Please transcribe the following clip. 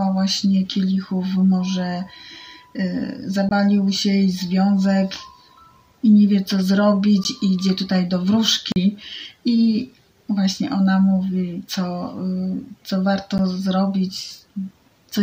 właśnie kielichów może yy, zabalił się i związek i nie wie co zrobić, idzie tutaj do wróżki i właśnie ona mówi, co, y, co warto zrobić, coś